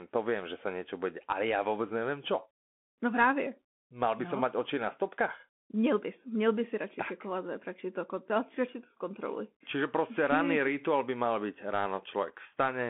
to vím, že se něco bude, ale já vůbec nevím, čo. No právě. Mal by no. som mať oči na stopkách? Měl bys, měl by si radši tak. čekovat, radši to, radši to zkontroluj. Čiže prostě ranný rituál by mal být ráno člověk vstane,